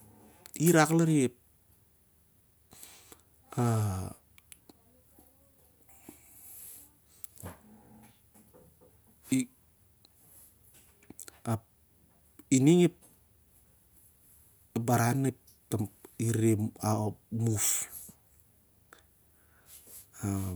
irak larep a- i ap ining ep baran i re- ah-